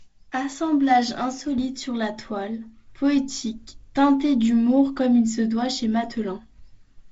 Assemblages insolites sur la toile, poétiques, teintés d’humour comme il se doit chez Mathelin.